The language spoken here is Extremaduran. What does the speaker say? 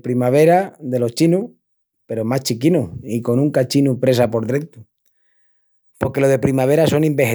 primavera delos chinus peru más chiquinus i con un cachinu presa por drentu. Porque los de primavera sonin